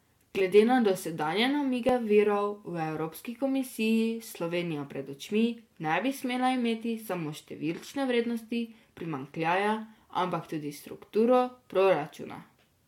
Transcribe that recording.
Glede na dosedanje namige virov v evropski komisiji Slovenija pred očmi ne bi smela imeti samo številčne vrednosti primanjkljaja, ampak tudi strukturo proračuna.